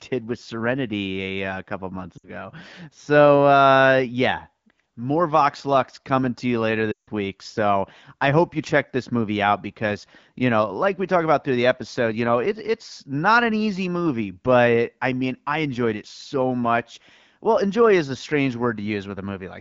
did with Serenity a, uh, couple months ago. So, uh, yeah, more Vox Lux coming to you later this week. So I hope you check this movie out because, you know, like we talk about through the episode, you know, it, it's not an easy movie, but I mean, I enjoyed it so much. Well, enjoy is a strange word to use with a movie like